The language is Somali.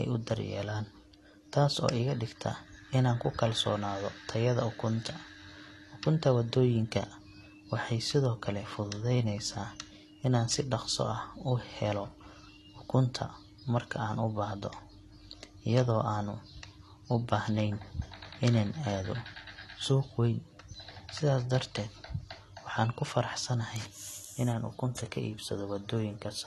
ay u daryeelaan, taas oo iga dhigta inaan ku kalsoonaado tayada ukunta. Ukunta waddooyinka waxay sidoo kale fududeynaysaa inaan si dhaqso ah u helo ukunta marka aan u baahdo, iyadoo aanan u baahnayn inaan aado suuq weyn. Sidaas darteed, waxaan ku faraxsanahay inaan ukunta ka iibsado waddooyinka